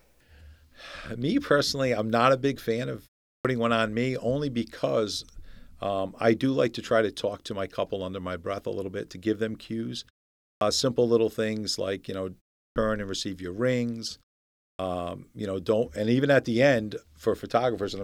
Me personally, I'm not a big fan of putting one on me only because um, I do like to try to talk to my couple under my breath a little bit to give them cues. Uh, simple little things like, you know, turn and receive your rings, um, you know, don't and even at the end for photographers, and I'm